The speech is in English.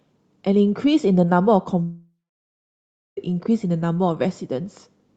an increase in the number of complaints the increase in the number of residents